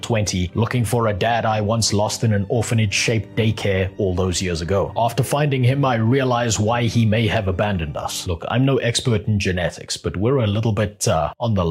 20, looking for a dad I once lost in an orphanage-shaped daycare all those years ago. After finding him, I realized why he may have abandoned us. Look, I'm no expert in genetics, but we're a little bit uh, on the